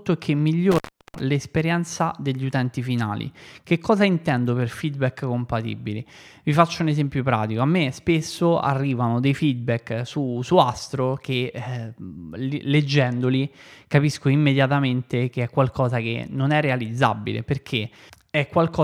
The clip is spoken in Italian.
e che migliorano l'esperienza degli utenti finali. Che cosa intendo per feedback compatibili? Vi faccio un esempio pratico. A me spesso arrivano dei feedback su, su Astro che eh, leggendoli capisco immediatamente che è qualcosa che non è realizzabile perché è qualcosa